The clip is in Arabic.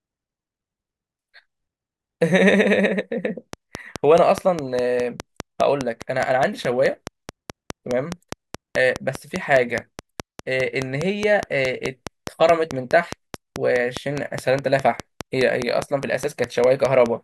هو انا اصلا آه، هقول لك انا انا عندي شوايه تمام آه، بس في حاجه آه، ان هي آه، اتخرمت من تحت وعشان سلمت لها فحم هي هي اصلا في الاساس كانت شوايه كهرباء